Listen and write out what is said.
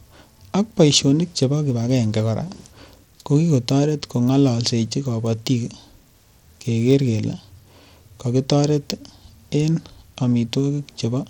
ak boishonik chebo kipagenge koraa ko kigotoret kongolosechi kobotiik kegeer kele kogitoreet en omitwogik chebo